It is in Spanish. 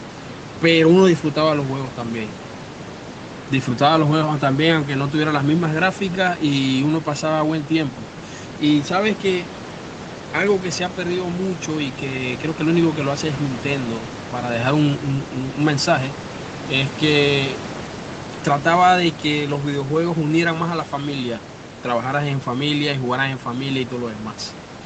Pero uno disfrutaba los juegos también. Disfrutaba los juegos también, aunque no tuviera las mismas gráficas y uno pasaba buen tiempo. Y sabes que algo que se ha perdido mucho y que creo que lo único que lo hace es Nintendo para dejar un, un- un- un mensaje es que trataba de que los videojuegos unieran más a la familia, trabajaras en familia y jugaras en familia y todo lo demás.